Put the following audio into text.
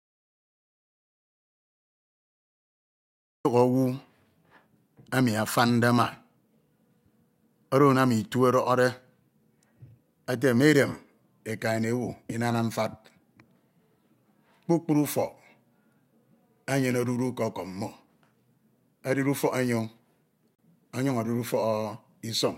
nnyin Iduhọ owu enh afemde ama oro anam Itie ọdọhọde ete me edem eken ene owu Inana mfad. Kpukpru ufọk enyene odudu ke ọkọm mmo edide ufọk enyoñ onyuñ edide ufọk Isọñ,